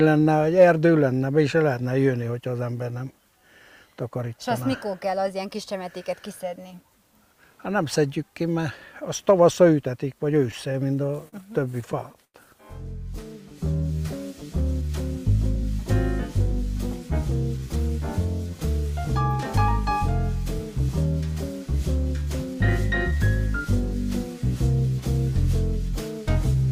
lenne, hogy erdő lenne, be is lehetne jönni, hogyha az ember nem takarítaná. És azt mikor kell az ilyen kis csemetéket kiszedni? Hát nem szedjük ki, mert az tavasszal ütetik, vagy ősszel, mint a uh-huh. többi fa.